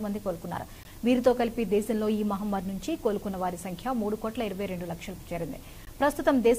మంది కోలుకున్నారు వీరితో కలిపి దేశంలో ఈ మహమ్మారి నుంచి కోలుకున్న వారి సంఖ్య మూడు కోట్ల ఇరవై రెండు లక్షలకు చేరింది ప్రస్తుతం